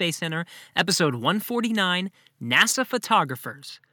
Space Center, episode 149 NASA Photographers.